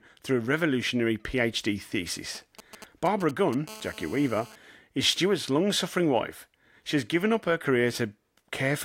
through a revolutionary PhD thesis. Barbara Gunn, Jacki Weaver, is Stuart's long suffering wife. She has given up her career to care for